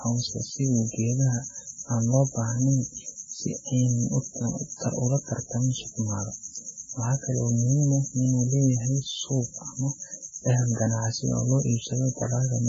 cawska iyo geedaha aan loo baahnayn, si aanay u tartamin sukuma da. Waxa kale oo muhiim ah inuu leeyahay suuq ama faham ganacsi si uu u iibiyo dalaggiisa